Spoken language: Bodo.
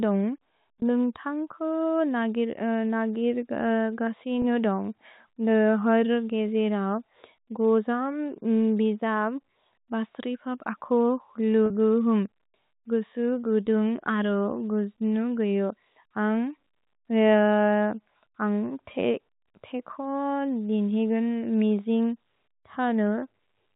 दोन्ग् न्न्ग् थन्ग् को नगिर् गसि न्यो दोन्ग् धोय्र् गे जेरओ। गोजम् बिजव् बस्रिपप् अको लुगु हुम्। गुसु गुदुन्ग् अरो गुज्नु गुयो। अन्ग् तेखो दिन्हेगुन् मिजिन् थने